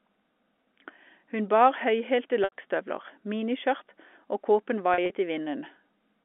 Hun bar høyhælte lakkstøvler, miniskjørt, og kåpen vaiet i vinden.